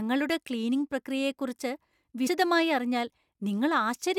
ഞങ്ങളുടെ ക്ലീനിംഗ് പ്രക്രിയയെക്കുറിച്ച് വിശദമായി അറിഞ്ഞാൽ നിങ്ങള്‍ ആശ്ചര്യപ്പെടും